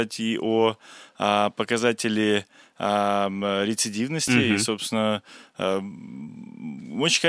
и о, о а, показателе а, рецидивности. Угу. И, собственно, мочекаменная